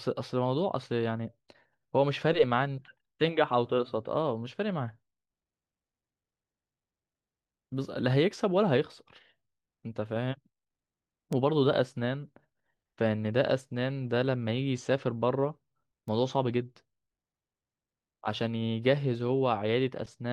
اصل اصل الموضوع اصل يعني هو مش فارق معاه انت تنجح او تقسط اه مش فارق معاه بز... لا هيكسب ولا هيخسر انت فاهم وبرضه ده اسنان فان ده اسنان ده لما يجي يسافر بره موضوع صعب جدا عشان يجهز هو عيادة اسنان